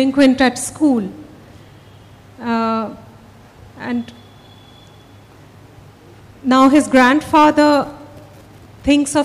delinquent at school. Uh, and now his grandfather thinks of